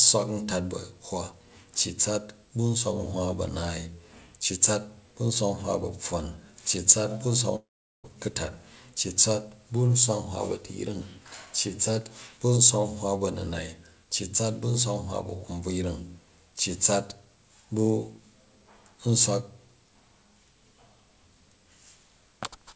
nswak ntat bu a̱hwa, cyi tsat bu nswak nhwa a̱naai, cyi tsat bu nswak nhwa bu apfwon, cyi tsat bu nswak a̱ku̱tat, cyi tsat bu nswak nhwa bu a̱tiyring, cyi tsat bu nswak nhwa bu aninai, cyi tsat bu nswak nhwa bu akumbrvyring, cyi tsat bu nswa